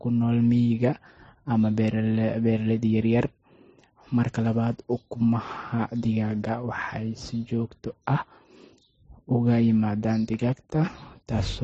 ku nool miyiga ama beeralayda yaryar. Marka labaad, ukunaha digaagga waxay si joogto ah uga yimaadaan digaagta, taasoo